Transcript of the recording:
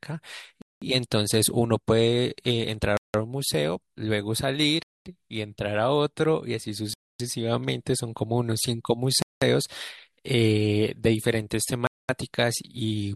y entonces uno puede eh, entrar a un museo, luego salir y entrar a otro y así sucesivamente, son como unos cinco museos eh, de diferentes temáticas y